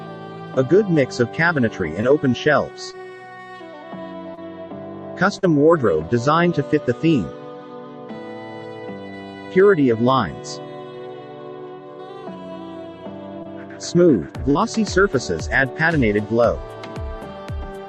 A good mix of cabinetry and open shelves. Custom wardrobe designed to fit the theme. Purity of lines. Smooth, glossy surfaces add patinated glow.